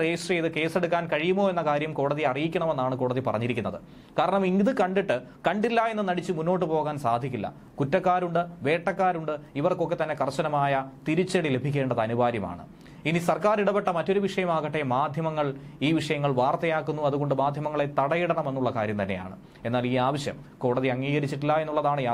register ചെയ്ത് കേസെടുക്കാൻ കഴിയുമോ എന്ന കാര്യം കോടതി അറിയിക്കണമെന്നാണ് കോടതി പറഞ്ഞിരിക്കുന്നത് കാരണം ഇത് കണ്ടിട്ട് കണ്ടില്ല എന്ന് നടിച്ച് മുന്നോട്ട് പോകാൻ സാധിക്കില്ല കുറ്റക്കാരുണ്ട് വേട്ടക്കാരുണ്ട് ഇവർക്കൊക്കെ തന്നെ കർശനമായ തിരിച്ചടി ലഭിക്കേണ്ടത് അനിവാര്യമാണ് ഇനി സർക്കാർ ഇടപെട്ട മറ്റൊരു വിഷയമാകട്ടെ മാധ്യമങ്ങൾ ഈ വിഷയങ്ങൾ വാർത്തയാക്കുന്നു അതുകൊണ്ട് മാധ്യമങ്ങളെ തടയിടണമെന്നുള്ള കാര്യം തന്നെയാണ് എന്നാൽ ഈ ആവശ്യം കോടതി അംഗീകരിച്ചിട്ടില്ല എന്നുള്ളതാണ്